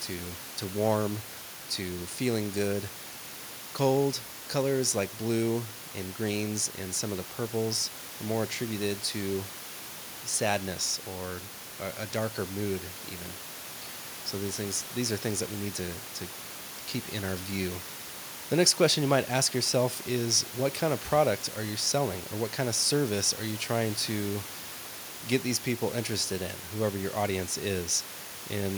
to to warm, to feeling good. Cold colors like blue and greens and some of the purples are more attributed to sadness or a darker mood even. So these things these are things that we need to to keep in our view. The next question you might ask yourself is what kind of product are you selling or what kind of service are you trying to get these people interested in, whoever your audience is. And